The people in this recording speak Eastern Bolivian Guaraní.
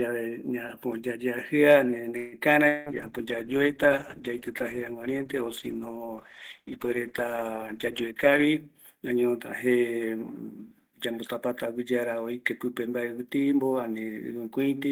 yave, ñeñekaraï yave, yayoeta, yaitita je aguariete, yayoekavi, yambotapa aguiteara ojo je ɨvɨ timbo, ɨvɨikuiti,